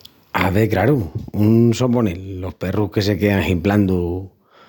Ave, craru, un soponel: los perrus que se quean himplandu